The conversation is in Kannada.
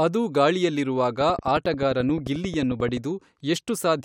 ಅದು ಗಾಳಿಯಲ್ಲಿರುವಾಗ, ಆಟಗಾರನು ಗಿಲ್ಲಿಯನ್ನು ಬಡಿದು, ಎಷ್ಟು